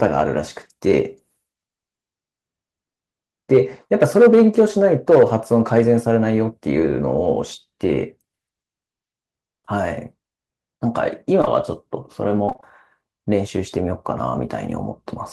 があるらしくって、で、やっぱそれを勉強しないと発音改善されないよっていうのを知って、はい。なんか今はちょっとそれも練習してみようかな、みたいに思ってま